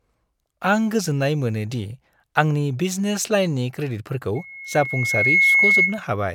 आं गोजोननाय मोनो दि आंनि बिजनेस लाइननि क्रेडिटफोरखौ जाफुंसारै सुख'जोबनो हाबाय।